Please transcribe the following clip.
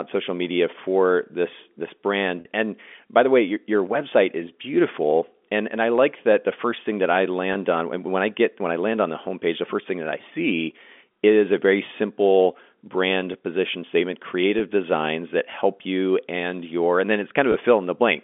social media for this this brand. And by the way, your, your website is beautiful. And, and I like that the first thing that I land on when I get when I land on the homepage, the first thing that I see is a very simple brand position statement, creative designs that help you and your, and then it's kind of a fill in the blank